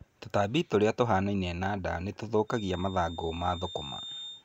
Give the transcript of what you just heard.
Tũtambi tũrĩa tũhanaine na ndaa nĩtũthũkagia mathangũ ma thũkũma.